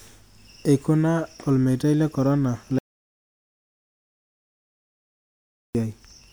Eikuna olmeitai le korona lesiai.